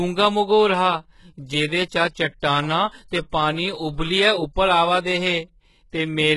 डूंह्गा मघोर हा जेह्दे चा चट्टानां ते पानी उब्बलियै उप्पर आवा दे हे ते मेरे